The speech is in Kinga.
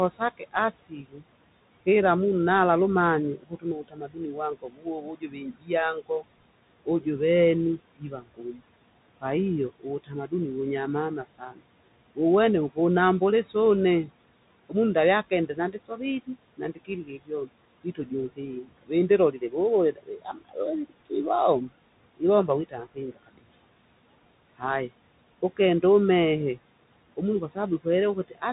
tukosake asili kira mnu nala alumanye ukuti une uwutamaduni wango wuwo wujuvi ijiango, uju veni jiva ngumu. Kwahiyo uwutamaduni wunyamana sana, wuwene wukunambulisa une, umunda yakende nandisovili nandikili kikyoni itu junkinga, windilolile wuwule nawi amawoli ikitsiwomba iwomba wita nkinga kabisa. Haya ukenda umehe umunu, kwasabu ikwelewa ukuti